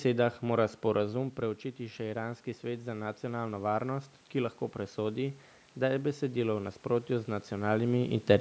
besedah mora sporazum preučiti še iranski svet za nacionalno varnost, ki lahko presodi, da je besedilo v nasprotju z nacionalnimi